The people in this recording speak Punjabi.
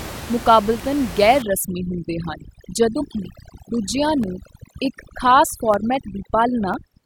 ਮੁਕਾਬਲਤਨ ਗ਼ੈਰ ਰਸਮੀ ਹੁੰਦੇ ਹਨ, ਜਦੋਂ ਕਿ ਦੂਜਿਆਂ ਨੂੰ ਇੱਕ ਖਾਸ ਫਾਰਮੈਟ ਦੀ ਪਾਲਣਾ